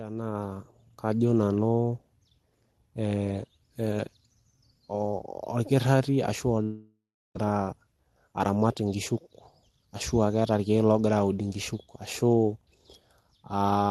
naa kajo nanu ee e oo orkitari ashu logira aramat inkishu ashuaa keeta irkiek logira aud inkishu ashu